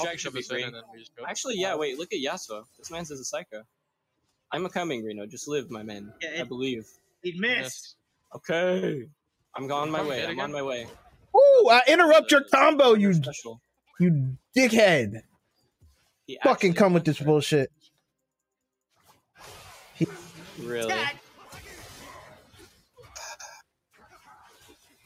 jack should be free. Actually, yeah. Wait, look at Yasuo. This man's is a psycho. I'm a coming, Reno. Just live, my man. Yeah, it, I believe. He missed. Yes. Okay. I'm on my way. I'm on my way. Ooh, I interrupt your combo, you special. you dickhead. He Fucking come with this bullshit. He really?